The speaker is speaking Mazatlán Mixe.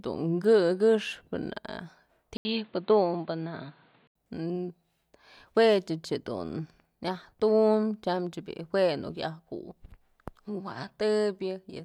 dun kë këxpë na ti'ibë dumbë na juëch ëch jedun nyaj tumbyë tyamch bi'i jue nuk yajkuwatëbyë yë